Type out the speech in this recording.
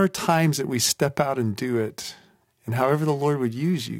times that we step out and do it, and however the Lord would use you,